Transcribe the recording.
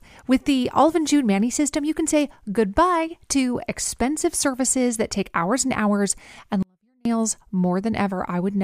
With the Olive and June Mani System, you can say goodbye to expensive services that take hours and hours and nails more than ever. I would